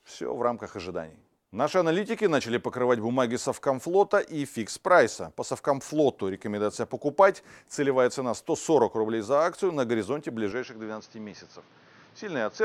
все в рамках ожиданий. Наши аналитики начали покрывать бумаги Совкомфлота и фикс прайса. По Совкомфлоту рекомендация покупать. Целевая цена 140 рублей за акцию на горизонте ближайших 12 месяцев. Сильная оценка